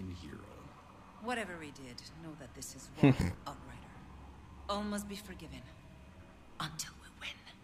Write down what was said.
hero. Whatever he did, know that this is war, Outrider. All must be forgiven. Until we win.